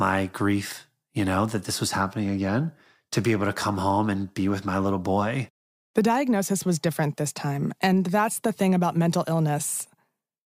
my grief, you know, that this was happening again, to be able to come home and be with my little boy. The diagnosis was different this time. And that's the thing about mental illness